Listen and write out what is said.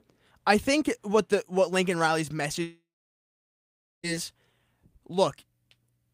I think what the what Lincoln Riley's message is, look,